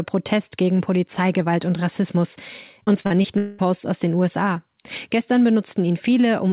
Protest gegen Polizeigewalt und Rassismus. Und zwar nicht Posts aus den USA. Gestern benutzten ihn viele, um